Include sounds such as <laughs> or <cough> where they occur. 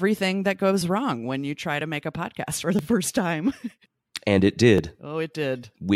everything that goes wrong when you try to make a podcast for the first time. <laughs> and it did. Oh, it did. We,